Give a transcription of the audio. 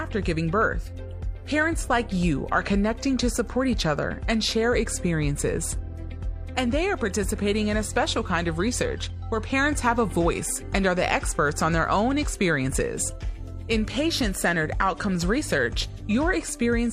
after giving birth. Parents like you are connecting to support each other and share experiences. And they are participating in a special kind of research where parents have a voice and are the experts on their own experiences. In patient centered outcomes research, your experiences